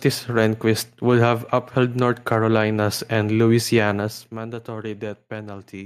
Rehnquist would have upheld North Carolina's and Louisiana's mandatory death penalties.